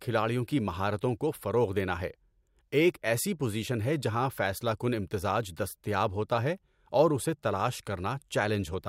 کھلاڑیوں کی مہارتوں کو فروغ دینا ہے، ایک ایسی پوزیشن ہے جہاں فیصلہ کن امتزاج دستیاب ہوتا ہے اور اسے تلاش کرنا چیلنج ہوتا